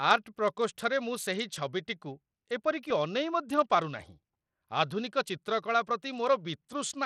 art ପ୍ରକୋଷ୍ଠରେ ମୁଁ ସେହି ଛବିଟିକୁ ଏପରିକି ଅନେଇ ମଧ୍ୟ ପାରୁନାହିଁ, ଆଧୁନିକ ଚିତ୍ରକଳା ପ୍ରତି ମୋର ବିତୃଷ୍ଣା